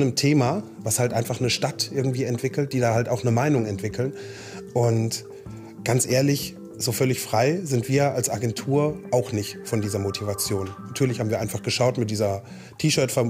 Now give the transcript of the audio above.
einem Thema, was halt einfach eine Stadt irgendwie entwickelt, die da halt auch eine Meinung entwickeln. Und ganz ehrlich, so völlig frei sind wir als Agentur auch nicht von dieser Motivation. Natürlich haben wir einfach geschaut mit dieser